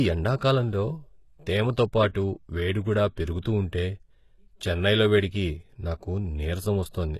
ఎండాకాలంలో తేమతో పాటు వేడి కూడా పెరగుతూ ఉంటే చెన్నైలో వేడికి నాకు నీరసం వస్తోంది.